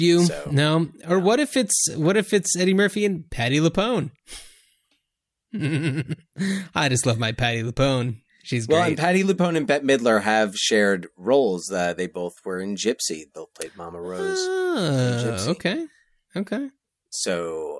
you. So. No. Or what if it's what if it's Eddie Murphy and Patti LuPone? I just love my Patti LuPone. She's well, and Patti LuPone and Bette Midler have shared roles. Uh, they both were in Gypsy. Both played Mama Rose. Ah, okay, okay. So